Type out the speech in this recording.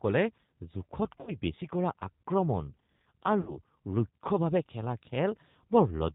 জোখতকৈ বেছি কৰা আক্ৰমণ আৰু ৰুক্ষভাৱে খেলা খেল বৰ